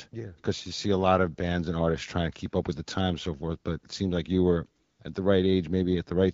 Yeah, because you see a lot of bands and artists trying to keep up with the times, so forth. But it seems like you were at the right age, maybe at the right